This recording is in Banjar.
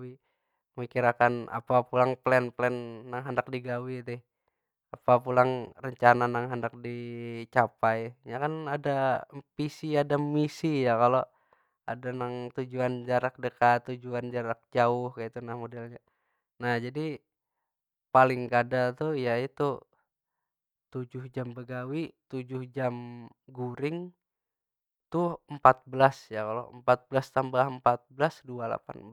Mikirakan apa pulang plan- plan nang handak digawi nih. Apa pulang rencana nang handak dicapai. Nya kan ada visi ada misi ya kalo? Ada nang tujuan jarak dekat, tujuan jarak jauh kaytu nah modelnya. Nah jadi paling kada tu ya itu, tujuh jam begawi tujuh jam guring tuh empat belas ya kalo? Empat belas tambah empat belas dua lapan,